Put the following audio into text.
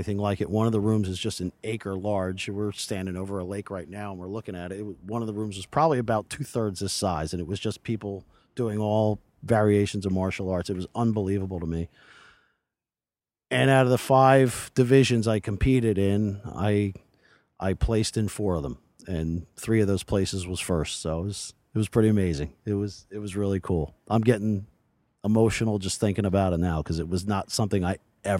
anything like it. One of the rooms is just an acre large. We're standing over a lake right now and we're looking at it. it one of the rooms was probably about two thirds this size, and it was just people doing all variations of martial arts. It was unbelievable to me. And out of the five divisions I competed in, I I placed in four of them, and three of those places was first. So it was it was pretty amazing. It was it was really cool. I'm getting emotional just thinking about it now because it was not something I